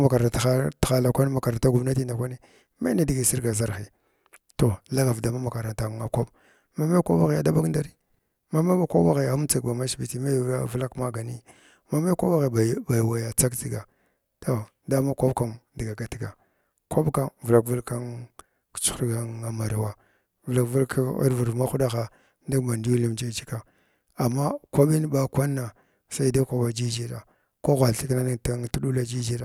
makarant tahr-təhla kwan makaranta gumnati nda kwani me nidigi sirga zarhi to lanav da ma makarantan a kwaɓ ma me kwaɓaghya ada ɓag ndari ma me ba kwaɓaghya amtsig ba mashbiti me wa vilak magniyi ma me kwaɓaghya ba waya tsak tsiga to da ma kwaɓ kan diga gataga kwaɓ kan vilakvilg kan katsuhurga marawa vilak vilg kən kətsu hurga marawa vilak vilg kan irviɗ ma huɗagha nig band ya linchik chika amma kwabin ɓakwana sai de kwaɓa jijira kwagha theknanin ti dala jijira.